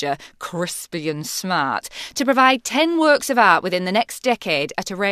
Crispin Smart, to provide 10 works of art within the next decade at a rate